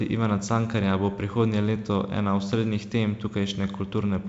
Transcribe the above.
Ivana Cankarja bo prihodnje leto ena osrednjih tem tukajšnje kulturne